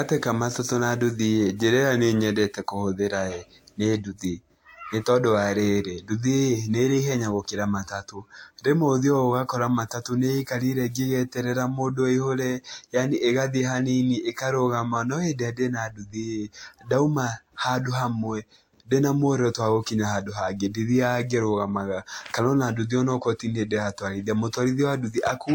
ka matatũ na nduthi ĩĩ, njĩra ĩrĩa niĩ nyendete kũhũthĩra ĩĩ, nĩ nduthi. Nĩ tondũ wa rĩrĩ, nduthi ĩĩ, nĩ ĩrĩ ihenya gũkĩra matatũ. Rĩmwe ũthiaga ũgakora matatũ nĩ ĩikarĩre ĩngĩgeterera mũndũ ĩihũre, yaani ĩgathiĩ hanini, ĩkarũgama. No hĩndĩ ĩrĩa ndĩna nduthi ĩĩ, ndauma handũ hamwe, ndĩna muoroto wa gũkinya handũ hangĩ, ndithiaga ngĩrũgamaga. Kana ona nduthi onokorwo ti niĩ ndĩratwarithia, mũtwarithia wa nduthi akuaga